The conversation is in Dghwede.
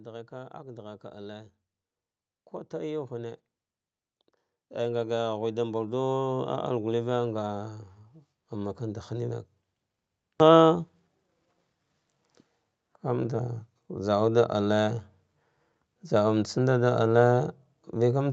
ɗaghe ka akɗa gharka alte kuu ta ah yuwa hane ayy nga ghue ngonɗa ah alle gulleva nga amaka va halile ah vamanɗa za auɗa alle jaauts tsanda alle, vekaanta